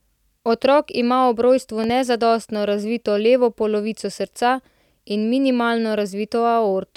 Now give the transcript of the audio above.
Otrok ima ob rojstvu nezadostno razvito levo polovico srca in minimalno razvito aorto.